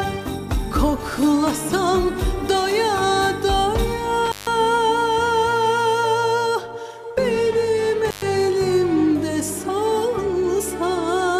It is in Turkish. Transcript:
Koklasın